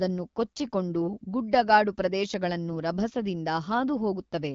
ಅದನ್ನು ಕೊಚ್ಚಿಕೊಂಡು, ಗುಡ್ಡಗಾಡು ಪ್ರದೇಶಗಳನ್ನು ರಭಸದಿಂದ ಹಾದುಹೋಗುತ್ತವೆ.